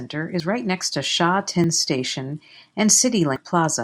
centre is right next to Sha Tin Station and Citylink Plaza.